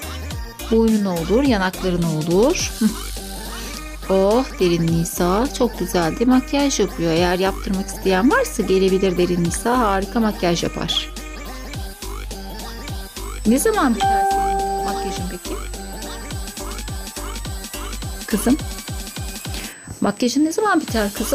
Boynun olur, yanakların olur. Oh Derin Nisa çok güzel de makyaj yapıyor. Eğer yaptırmak isteyen varsa gelebilir Derin Nisa harika makyaj yapar. Ne zaman biter makyajın peki? Kızım. Makyajın ne zaman biter kızım?